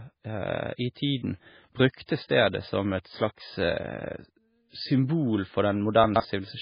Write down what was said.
i tiden brukte stedet som et slags symbol for den moderne sivilasjonen.